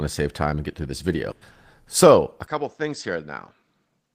to save time and get through this video. So a couple things here now.